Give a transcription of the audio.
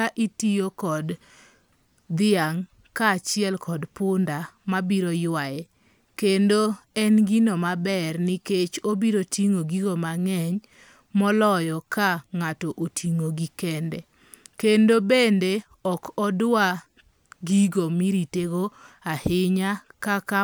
itiyokode thiang' kachiel kod punda mabiro yuaye kendo en gino maber nikech obiro tingo' gigo mange'ny moloyo ka nga'to otingo'gi kende , kendo bende ok odwa gigo miritego ahinya kaka